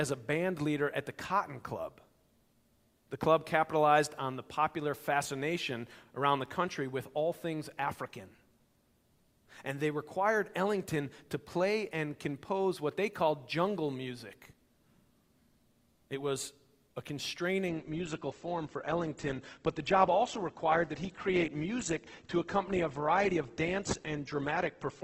as a band leader at the Cotton Club. The club capitalized on the popular fascination around the country with all things African. And they required Ellington to play and compose what they called jungle music. It was a constraining musical form for Ellington, but the job also required that he create music to accompany a variety of dance and dramatic